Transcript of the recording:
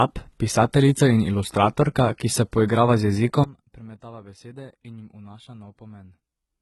Prap, pisateljica in ilustratorka, ki se poigrava z jezikom, premetava besede in jim vnaša nov pomen.